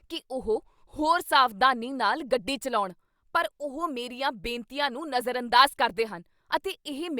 ਕੀ ਉਹ ਹੋਰ ਸਾਵਧਾਨੀ ਨਾਲ ਗੱਡੀ ਚੱਲਾਉਣ, ਪਰ ਉਹ ਮੇਰੀਆਂ ਬੇਨਤੀਆਂ ਨੂੰ ਨਜ਼ਰਅੰਦਾਜ਼ ਕਰਦੇ ਹਨ, ਅਤੇ ਇਹ